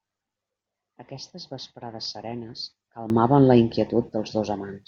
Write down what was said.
Aquestes vesprades serenes calmaven la inquietud dels dos amants.